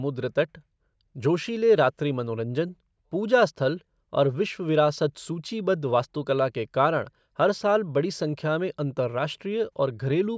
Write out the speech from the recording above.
समुद्र तट, जोशीले रात्रि मनोरंजन, पूजा स्थल और विश्व विरासत सूचीबद्ध वास्तुकला के कारण हर साल बड़ी संख्या में अंतर्राष्ट्रीय और घरेलू